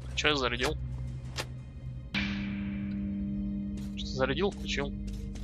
я зарядил? Что зарядил, включил.